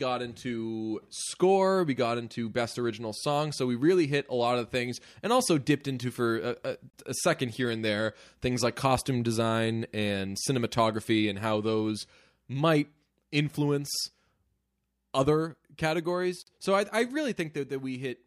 got into score, we got into best original song. So we really hit a lot of things and also dipped into for a, a, a second here and there things like costume design and cinematography and how those might influence other categories. So I, I really think that, that we hit